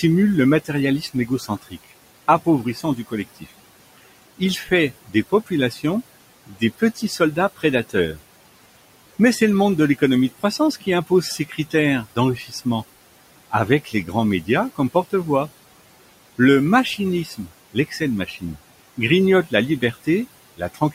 stimule le matérialisme égocentrique, appauvrissant du collectif. Il fait des populations des petits soldats prédateurs. Mais c'est le monde de l'économie de croissance qui impose ses critères d'enrichissement, avec les grands médias comme porte-voix. Le machinisme, l'excès de machine, grignote la liberté, la